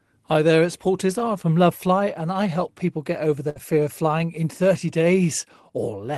Hi there, it's Paul Tizard from Love Fly, and I help people get over their fear of flying in 30 days or